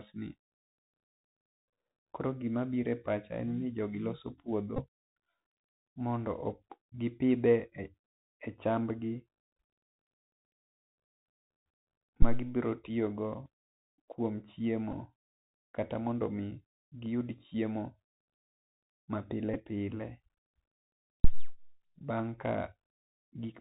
Koro gi ma biro e pacha en ni jogi loso puodho mondo gi pidhe cham gi ma gi biro tiyo go kuom chiemo kata mondo mi gi yud chiemo ma pile pile bang' ka gik